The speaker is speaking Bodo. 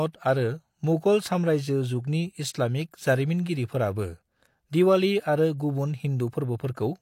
आरो मुगल सामरायजो जुगनि इस्लामिक जारिमिनगिरिफोराबो दिवालि आरो गुबुन हिन्दु फोरबोफोरखौ